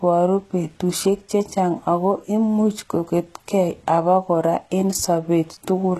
kobure betusiek chechang' ago imuch koketkei obokora en sobet tugul.